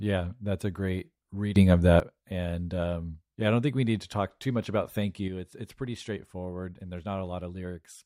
Yeah. That's a great reading of that. And, um, yeah, I don't think we need to talk too much about thank you. It's it's pretty straightforward, and there's not a lot of lyrics.